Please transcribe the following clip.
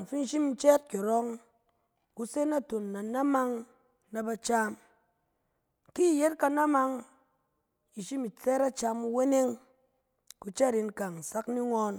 fi in shim ncɛɛt kyɔrɔng, kuse naton nanamang na bacam. Ki i yet kanamang, i shim i tsɛt acam iweneng, kucɛɛt in kang sak ni ngɔn.